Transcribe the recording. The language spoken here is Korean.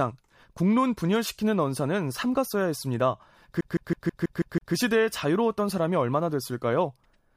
국론 분열시키는 언사는 삼가 써야 했습니다. 그 시대에 자유로웠던 사람이 얼마나 됐을까요?